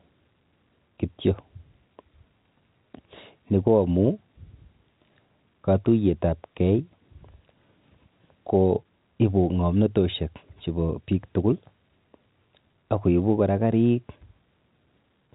kityo. Ni ko amu katuiyetapkei koibu ng'omnatoshek chepo biik tugul akopbu kora karik